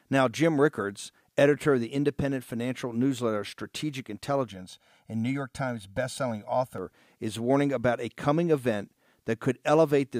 Now, Jim Rickards, editor of the independent financial newsletter Strategic Intelligence and New York Times bestselling author, is warning about a coming event that could elevate this